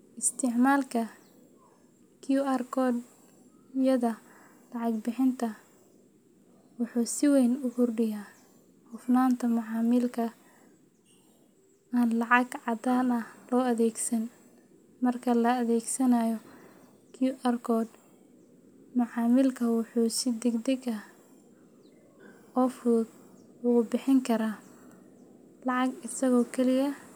Isticmaalka QR code-yada lacag-bixinta wuxuu si weyn u kordhiyaa hufnaanta macaamilka aan lacag caddaan ah loo adeegsan. Marka la adeegsanayo QR code, macaamilka wuxuu si degdeg ah oo fudud ugu bixin karaa lacag isagoo kaliya